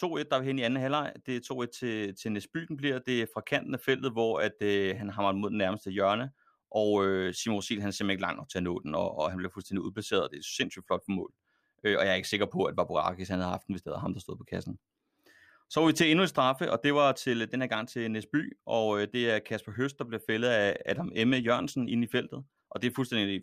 2-1, der er hen i anden halvleg. Det er 2-1 til, til Næsby, den bliver. Det er fra kanten af feltet, hvor at, øh, han hammer mod den nærmeste hjørne, og øh, Simon Sil, han er simpelthen ikke langt nok til at nå den, og, og han bliver fuldstændig udplaceret, det er sindssygt flot for mål. Øh, og jeg er ikke sikker på, at Vaporakis han havde haft den, hvis det havde ham, der stod på kassen. Så var vi til endnu en straffe, og det var til øh, den her gang til Næsby, og øh, det er Kasper Høst, der blev fældet af Adam Emme Jørgensen inde i feltet. Og det er fuldstændig,